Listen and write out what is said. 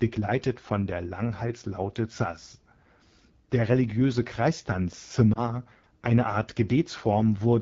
begleitet von der Langhalslaute Zas. Der religiöse Kreistanz Zema, eine Art Gebetsform,